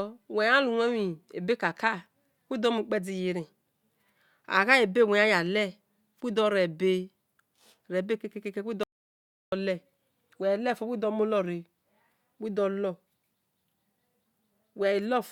wiehieduluwni abekake udamuradio yara oqaebiewehiyale wedurebe rebe kakake widumuyera ludule welofio wedumulore wedu lo luelofo